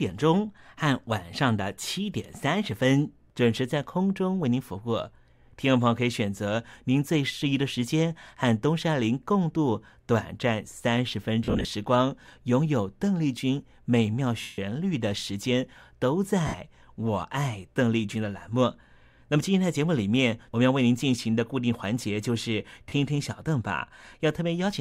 点钟和晚上的七点三十分准时在空中为您服务。听众朋友可以选择您最适宜的时间和东山林共度短暂三十分钟的时光，拥有邓丽君美妙旋律的时间都在。我爱邓丽君的栏目，那么今天的节目里面，我们要为您进行的固定环节就是听听小邓吧。要特别邀请